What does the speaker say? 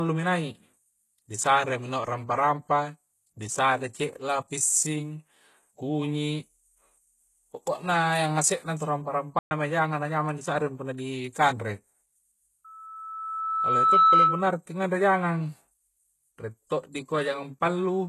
nai' di saremi naung rampa-rampa di sa're cella pissing kunyi pokoknya iya ngase'na intu rampa-rampa na majanga na nyamang ni sa'ring punna di kanrei e lohe to'pole ngareki nganre jangang re' to dikuai jangang pallu